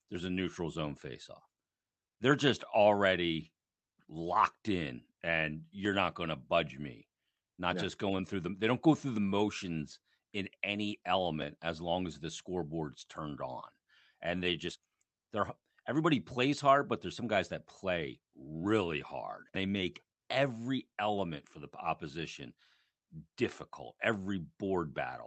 there's a neutral zone face off. They're just already locked in and you're not going to budge me. Not yeah. just going through them. They don't go through the motions in any element as long as the scoreboard's turned on. And they just they're everybody plays hard, but there's some guys that play really hard. They make every element for the opposition difficult. Every board battle,